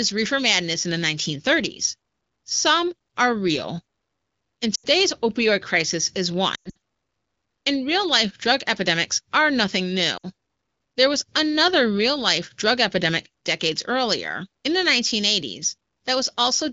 as reefer madness in the 1930s, some are real. And today's opioid crisis is one. In real life, drug epidemics are nothing new. There was another real life drug epidemic decades earlier, in the 1980s, that was also